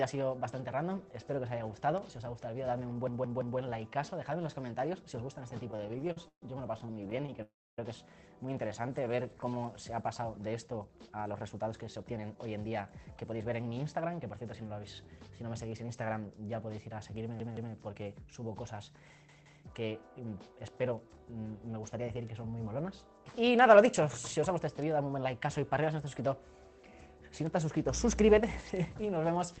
ha sido bastante random, espero que os haya gustado. Si os ha gustado el vídeo, dadme un buen caso dejadme en los comentarios si os gustan este tipo de vídeos. Yo me lo paso muy bien y creo que es muy interesante ver cómo se ha pasado de esto a los resultados que se obtienen hoy en día, que podéis ver en mi Instagram, que por cierto, si no, lo habéis, si no me seguís en Instagram, ya podéis ir a seguirme porque subo cosas que mm, espero, mm, me gustaría decir que son muy molonas. Y nada, lo dicho, si os ha gustado este vídeo, dadme un buen caso y para arriba si este no suscrito si no estás suscrito, suscríbete y nos vemos